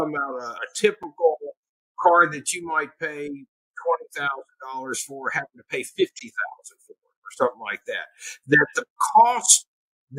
come about a, a typical car that you might pay twenty thousand dollars for, having to pay fifty thousand for, or something like that. That the cost